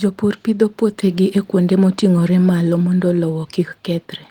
Jopur pidho puothegi e kuonde moting'ore malo mondo lowo kik kethre.